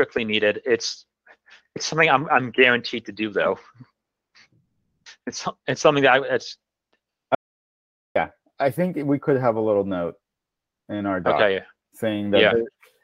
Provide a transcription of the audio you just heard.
strictly needed. It's it's something I'm I'm guaranteed to do though. It's it's something that I, it's. I yeah, I think we could have a little note in our doc okay. saying that yeah.